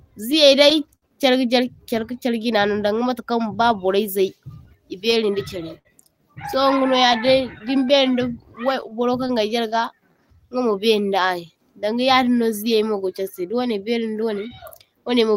zeeyay dai char ga jar char ka char jinaŋo daŋda matakaŋ ba boraizai iberinda charrai, so ingaŋoyadai din berinda baro kaŋ gaijarga ingamo barinda ayi, daŋga yadinno zeeyay go charsai diwaŋe bairinda waŋe wanemo